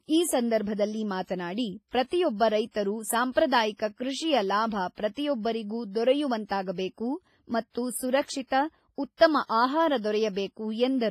ಈ ಸಂದರ್ಭದಲ್ಲಿ ಮಾತನಾಡಿ, ಪ್ರತಿಯೊಬ್ಬ ರೈತರು ಸಾಂಪ್ರದಾಯಿಕ ಕೃ಼ಷಿಯ ಲಾಭ ಪ್ರತಿಯೊಬ್ಬರಿಗೂ ದೊರೆಯುವಂತಾಗಬೇಕು ಮತ್ತು ಸುರಕ್ಷಿತ, ಉತ್ತಮ ಆಹಾರ ದೊರೆಯಬೇಕು ಎಂದರು.